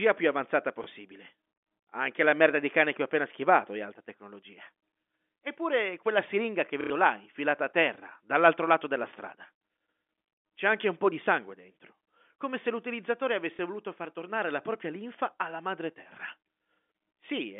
più avanzata possibile. Anche la merda di cane che ho appena schivato è alta tecnologia. Eppure quella siringa che vedo là, infilata a terra, dall'altro lato della strada. C'è anche un po' di sangue dentro, come se l'utilizzatore avesse voluto far tornare la propria linfa alla madre terra. Sì,